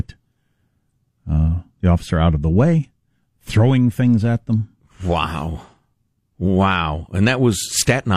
uh, the officer out of the way, throwing things at them. Wow. Wow. And that was Staten